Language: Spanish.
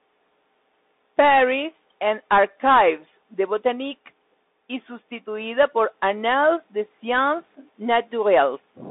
Paris and Archives de botanique" y sustituida por "Annales des sciences naturelles.